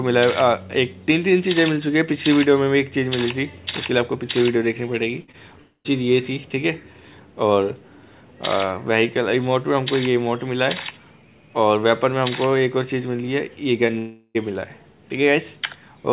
मिला आ, एक तीन तीन चीज़ें मिल चुकी है पिछली वीडियो में भी एक चीज़ मिली थी उसके लिए आपको पिछली वीडियो देखनी पड़ेगी चीज़ ये थी ठीक है और वहीकल इमोट में हमको ये इमोट मिला है और वेपन में हमको एक और चीज़ मिली है ये गन मिला है ठीक है गाइस